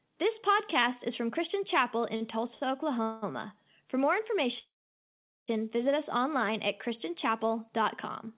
This podcast is from Christian Chapel in Tulsa, Oklahoma. For more information, visit us online at christianchapel.com.